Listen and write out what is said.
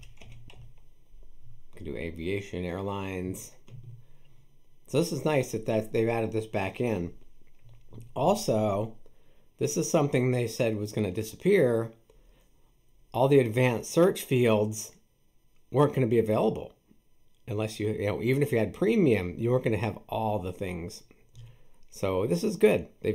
You can do aviation, airlines. So this is nice that that they've added this back in. Also, this is something they said was going to disappear. All the advanced search fields weren't going to be available unless you, you know, even if you had premium, you weren't going to have all the things. So this is good. They've